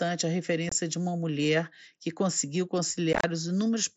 a referência de uma mulher que conseguiu conciliar os inúmeros